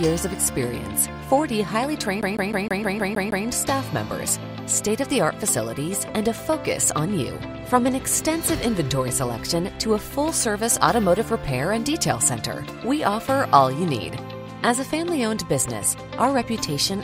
years of experience, 40 highly trained staff members, state of the art facilities, and a focus on you. From an extensive inventory selection to a full service automotive repair and detail center, we offer all you need. As a family owned business, our reputation